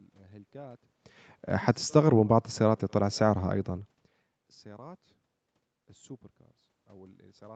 هلكات آه، حتستغربوا من بعض السيارات اللي طلع سعرها ايضا السيارات السوبر كارز او السيارات